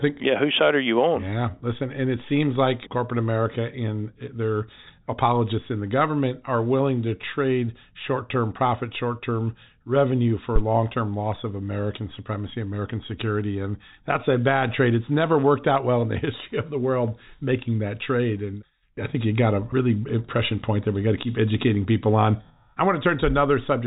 think. Yeah, whose side are you on? Yeah, listen. And it seems like corporate America and their apologists in the government are willing to trade short term profit, short term revenue for long term loss of American supremacy, American security. And that's a bad trade. It's never worked out well in the history of the world making that trade. And I think you got a really impression point there. We got to keep educating people on I want to turn to another subject